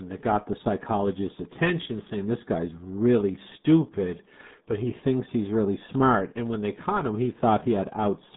that got the psychologist's attention, saying, This guy's really stupid, but he thinks he's really smart. And when they caught him, he thought he had